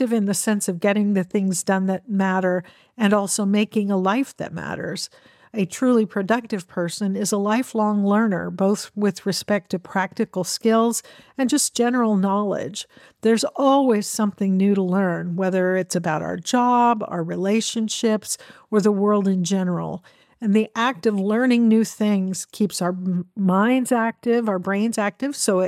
in the sense of getting the things done that matter and also making a life that matters, a truly productive person is a lifelong learner, both with respect to practical skills and just general knowledge. There's always something new to learn, whether it's about our job, our relationships, or the world in general. And the act of learning new things keeps our minds active, our brains active, so